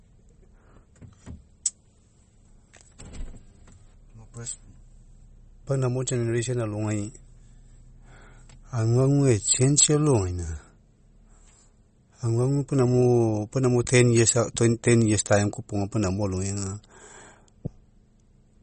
pau namo generation alogai aguagu e'changei alogaina, aguagu pau namo pau namo ten years time kopoga pau namo